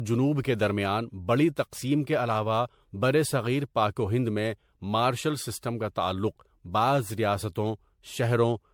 جنوب کے درمیان بڑی تقسیم کے علاوہ برصغیر پاک و ہند میں مارشل سسٹم کا تعلق بعض ریاستوں، شہروں،